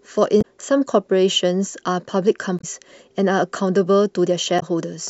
for some corporations are public companies and are accountable to their shareholders